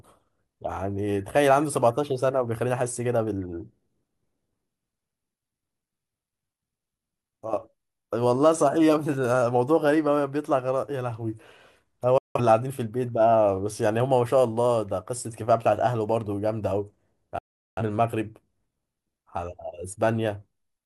يعني تخيل عنده 17 سنه وبيخليني احس كده بال اه والله صحيح يا ابني موضوع غريب قوي بيطلع غرا... يا لهوي هو اللي قاعدين في البيت بقى بس يعني هما ما شاء الله ده قصه كفايه بتاعت اهله برضه جامده قوي يعني من المغرب على اسبانيا